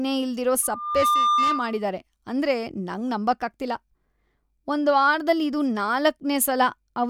ಇಲ್ದಿರೋ ಸಪ್ಪೆ ಸೂಪ್‌ನೇ ಮಾಡಿದಾರೆ ಅಂದ್ರೆ ನಂಗ್‌ ನಂಬಕ್ಕಾಗ್ತಿಲ್ಲ. ಒಂದ್ವಾರದಲ್ಲಿ ಇದು ನಾಲಕ್ನೇ ಸಲ